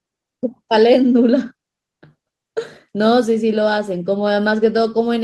Caléndula. No, sí, sí lo hacen, como más que todo como en